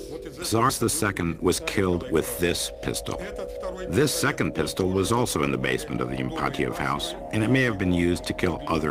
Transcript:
Tsar II was killed with this pistol. This second pistol was also in the basement of the Ipatiev house, and it may have been used to kill other